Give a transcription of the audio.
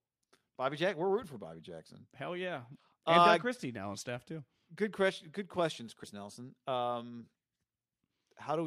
Bobby Jack, we're rooting for Bobby Jackson. Hell yeah. And uh, Doug Christie now on staff too. Good question. Good questions, Chris Nelson. Um, how do